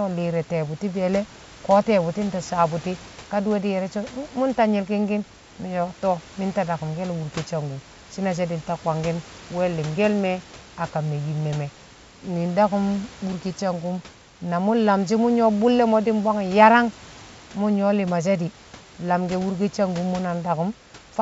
li̱r re̱ ti̱ye̱ bu̱ti be̱e̱le̱ ko tiye buti tawe̱ sa buti kadi̱we̱ ye̱ shi̱ so̱ ko mṵ mta nyi̱lki̱ng ki̱n misho to mi̱ ta dakṵmke̱l wurke sangkum shi̱ne̱ she̱ di̱ ta kwangki̱n me̱ himke̱l a kam ne̱ yim ne̱ me̱ mi̱ ndakṵm wurke sangkum na mṵ namshi̱ bṵlle̱ mo̱ di̱ mbwang yarang mṵ nyo lima she̱ di̱ lamke wurke sangkum mṵ nadakum